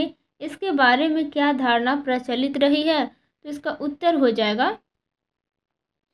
इसके बारे में क्या धारणा प्रचलित रही है तो इसका उत्तर हो जाएगा